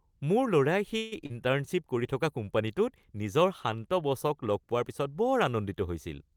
মোৰ ল’ৰাই সি ইন্টাৰ্নশ্বিপ কৰি থকা কোম্পানীটোত নিজৰ শান্ত বছক লগ পোৱাৰ পিছত বৰ আনন্দিত হৈছিল।